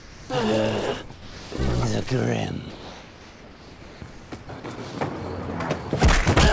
Grimm.